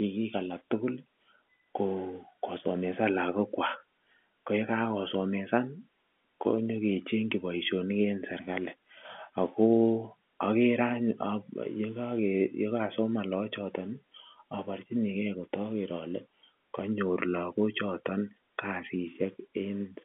sikik alak tukul kosomesan lokokwak, ko yekakosomesan konyo kecheng'yi boishonik en serikali ak ko okere yekasoman loochoton aborchinikee kotoker olee konyor lokochoton kasisiek en